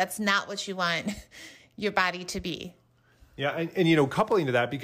That's not what you want your body to be. Yeah, and, and, you know, coupling to that, because